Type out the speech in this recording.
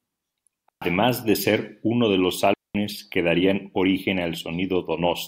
Además de ser uno de los álbumes que darían origen al Sonido Donosti.